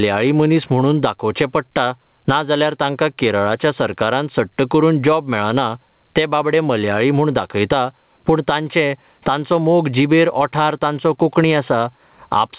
मल्याळी मनीस म्हणून दाखोवचें पडटा नाजाल्यार तांकां केरळाच्या सरकारान सट्ट करून जॉब मेळना ते बाबडे मल्याळी म्हूण दाखयता पूण तांचें तांचो मोग जिबेर ओंठार तांचें कोंकणी आसा